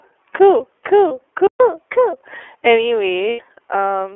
cool cool cool cool anyway uh